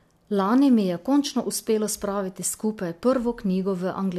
Lani mi je končno uspelo spraviti skupaj prvo knjigo v